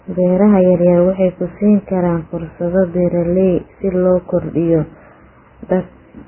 Beeraha yaryar waxay ku siin karaan fursado beeralay si loo kordhiyo